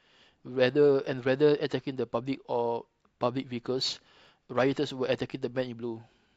rather and rather attacking the public or public vehicles rioters were attacking the men in blue